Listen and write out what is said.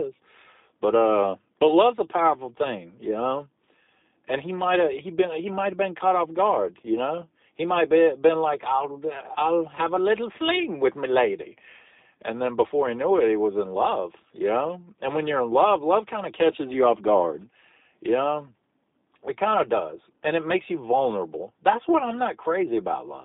is. But uh, but love's a powerful thing, you know. And he might have he been he might have been caught off guard, you know. He might be been like, I'll I'll have a little fling with my lady, and then before he knew it, he was in love, you know. And when you're in love, love kind of catches you off guard, you know. It kind of does, and it makes you vulnerable. That's what I'm not crazy about love,